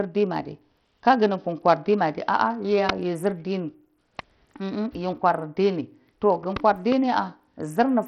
ndi madi kaghini gi nkwar ndimadi aha yi ya? Yi zir dini yini yi zir dini to gi bikwar dini zirnifa